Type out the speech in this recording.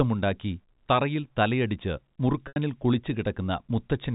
ശബ്ദമുണ്ടാക്കി തറയിൽ തലയടിച്ച് മുറുക്കാനിൽ കുളിച്ച് കിടക്കുന്ന മുത്തച്ഛനെയാണ്